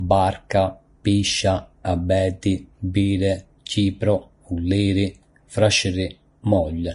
barka, pisha, abeti, bire, qipro, ulliri, frashëri dhe mollë. Çdo pemë ka karakteristikat e saj unike dhe kontribuon në ekosistem në mënyra të ndryshme.